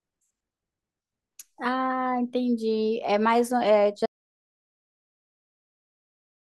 Ah, entendi. É mais um. É, já